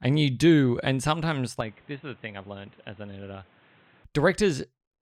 and you do and sometimes like this is the thing i've learned as an editor directors